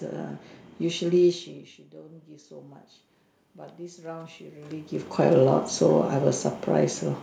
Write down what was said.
usually she she don't give so much but this round she really give a quite lot so I was really surprise lah